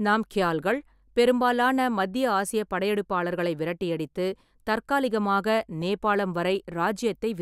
நாம்க்யால்கள் பெரும்பாலான மத்திய ஆசிய படையெடுப்பாளர்களை விரட்டியடித்து, தற்காலிகமாக நேபாளம் வரை இராச்சியத்தை